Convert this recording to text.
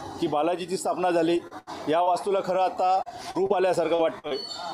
की बालाजीची स्थापना झाली या वास्तूला खरं आता रूप आल्यासारखं वाटतो आहे